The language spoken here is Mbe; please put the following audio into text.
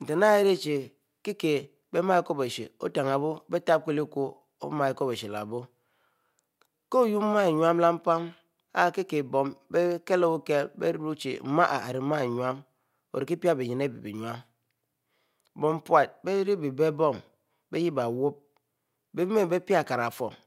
nten anikie kotanob kie bie mar ikbiese orutanaboo mieh ikobiese leh-bo, ko yuro mu a enuie leh-mpan aniekiebnbekeu, bierurechie mu arieh iri mu a nue leh-mpan, oripeh beyen leh-mapan, brn puti beri bebom, bieyeboo iwuypo biepie kirafum